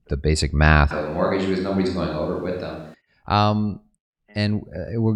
the basic math of a mortgage because nobody's going over it with them. Um, and uh, we're